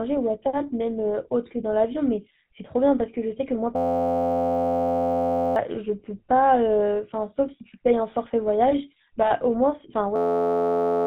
WhatsApp, même euh, autre que dans l'avion, mais c'est trop bien parce que je sais que moi, par bah je peux pas, euh, enfin, sauf si tu payes un forfait voyage, bah au moins, c'est- enfin, WhatsApp, la